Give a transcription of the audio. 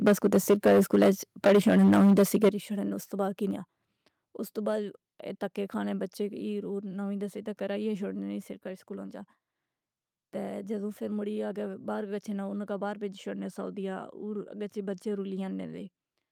بس کوتھے سرکاری سکولہ اچ پڑھی چھوڑنے، نوویں دسویں کری چھوڑن استوبعد کنیہ۔ استو بعد تکے کھانے بچے کہ ار اُر نوویں دسویں تہ کرائیا شوڑنے نی سرکاری سکولاں چا۔ تہ جدو فر مڑی آگے باہرگچھے نہ اناں کا باہر بیجی شوڑنے سعودیہ اور گچھی بچے رو لیاننے دے۔